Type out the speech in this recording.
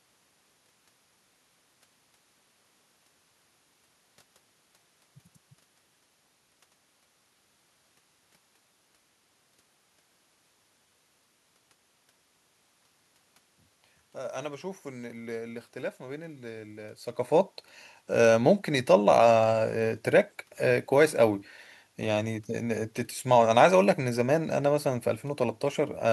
آه، انا بشوف ان ال- الاختلاف ما بين ال- الثقافات آه، ممكن يطلع آه، تراك آه، كويس قوي يعني ت- ن- ت- تسمعوا انا عايز اقول لك ان زمان انا مثلا في 2013